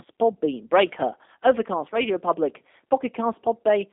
Podbean, Breaker, Overcast, Radio Public, Pocket Cast, Podbay,